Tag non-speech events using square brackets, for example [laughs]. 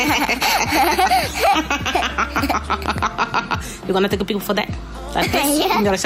[laughs] you gonna take a picture for that? like this. yeah.